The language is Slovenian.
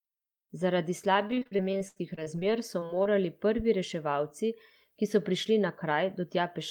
Zaradi slabih vremenskih razmer so morali prvi reševalci, ki so prišli na kraj, do tja